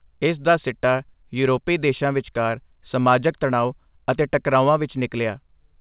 ਇਸ ਦਾ ਸਿੱਟਾ ਯੂਰਪੀ ਦੇਸ਼ਾਂ ਵਿਚਕਾਰ ਸਮਾਜਕ ਤਣਾਉ ਅਤੇ ਟਕਰਾਉਆਂ ਵਿਚ ਨਿਕਲਿਆ।